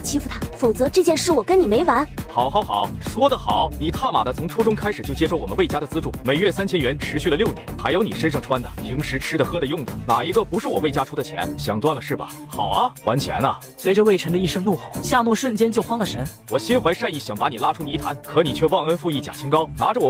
欺负他，否则这件事我跟你没完！好好好，说得好！你踏马的从初中开始就接受我们魏家的资助，每月三千元，持续了六年。还有你身上穿的、平时吃的、喝的、用的。哪一个不是我魏家出的钱？想断了是吧？好啊，还钱啊！随着魏晨的一声怒吼，夏沫瞬间就慌了神。我心怀善意，想把你拉出泥潭，可你却忘恩负义、假清高，拿着我